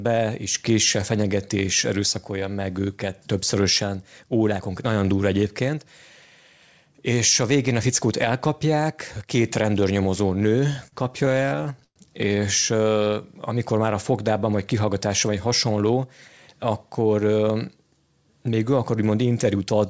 törbe, és késsel fenyegetés erőszakolja meg őket többszörösen, órákon, nagyon durva egyébként. És a végén a fickót elkapják, két rendőrnyomozó nő kapja el, és uh, amikor már a fogdában vagy kihallgatása vagy hasonló, akkor uh, még ő akar úgymond interjút adni